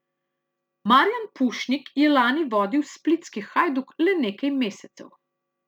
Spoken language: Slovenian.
Marijan Pušnik je lani vodil splitski Hajduk le nekaj mesecev.